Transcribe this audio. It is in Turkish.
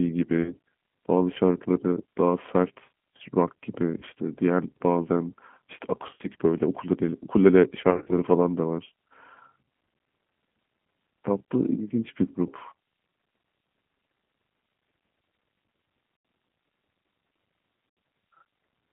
gibi. Bazı şarkıları daha sert rock gibi işte diğer bazen işte akustik böyle ukulele, ukulele şarkıları falan da var. Tatlı ilginç bir grup.